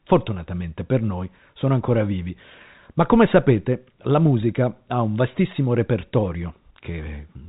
fortunatamente per noi sono ancora vivi. Ma come sapete la musica ha un vastissimo repertorio che